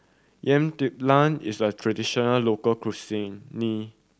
Yam Talam is a traditional local cuisine